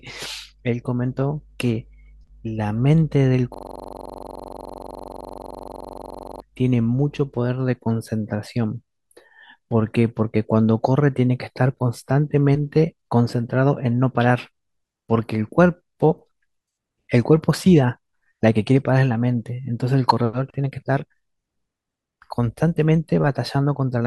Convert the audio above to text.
él comentó que la mente del tiene mucho poder de concentración. ¿Por qué? Porque cuando corre tiene que estar constantemente concentrado en no parar, porque el cuerpo, el cuerpo sí da, la que quiere parar es la mente. Entonces el corredor tiene que estar constantemente batallando contra la